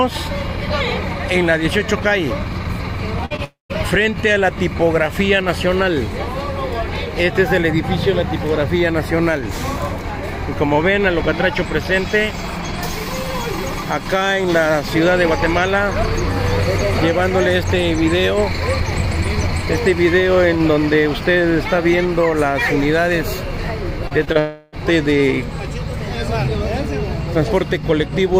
en la 18 calle, frente a la tipografía nacional. Este es el edificio de la tipografía nacional. Y como ven, a lo que presente, acá en la ciudad de Guatemala, llevándole este video, este video en donde usted está viendo las unidades de transporte de transporte colectivo